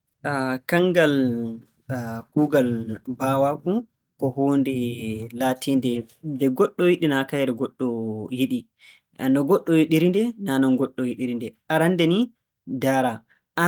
Ah, kanngal kuugal mbaawaaku, ko huunde laatiinde, nde goɗɗo yiɗi naa kayre goɗɗo yiɗi. No goɗɗo yiɗiri-nde, naa non goɗɗo yiɗiri-nde. Arannde ni, ndaara